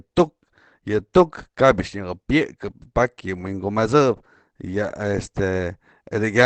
tu'uk, yë tu'uk kap yë nyaka pyëkëp pakya yë wi'inkumet'sëp yë este edekyam